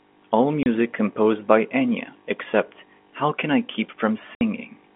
All music composed by Enya, except How Can I Keep from Singing?